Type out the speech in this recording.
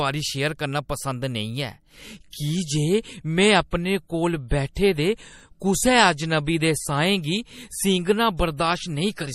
सोआरी शेयर करना पसंद नेईं ऐ की जे में अपने कोल बैठे दे कुसै अजनबी दे साहें गी सींघना बर्दाश्त नेईं करी